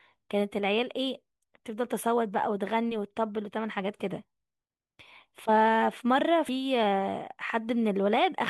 كانت العيال ايه تفضل تصوت بقى وتغني وتطبل وتعمل حاجات كده ففي مرة في آه، حد من الولاد